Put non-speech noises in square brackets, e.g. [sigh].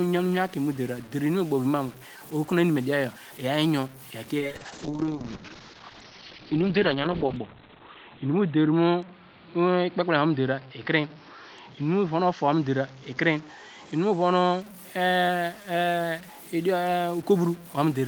mu iwin akimu dera der inu iwin akimu dera der inu yor ubovi ma mu okonu eni me diya yor iyaw kie owei vro yor iyaw kie owell vro weivro mum dera iyan ubow ubow inum nu ovon ikpekpelem ovan mu dera ikrini inum na ovon usuo va mi dera ikrin [hesitation] ikobro ovamu dera